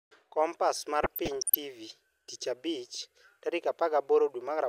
Kompas mar Piny TV Tich Abich